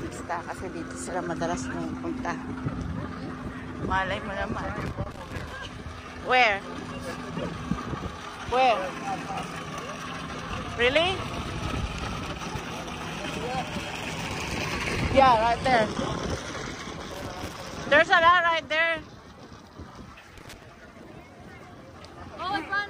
artista kasi dito sila madalas pumunta. Malay mo naman. Where? Where? Really? Yeah, right there. There's a lot right there.